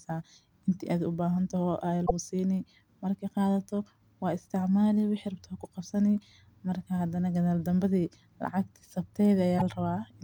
intii aad u baahantaho ay lagu siiney. Markii qaadato waa isticmaalaya wixii rabto ku qabsanyi markaa hadana gadhal dambadi lacag sabteeda yaalrawa